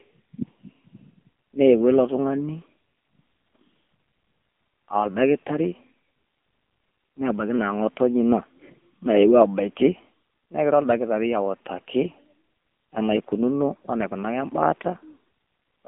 neeewuo ilo tung'ani aa oldakitari nebaiki naa ngo'otonye ina nayewuo abaiki negira orkitari autaki enaikunaka embaata